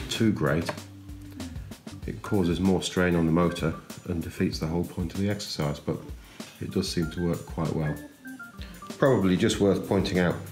too great, it causes more strain on the motor and defeats the whole point of the exercise, but it does seem to work quite well. Probably just worth pointing out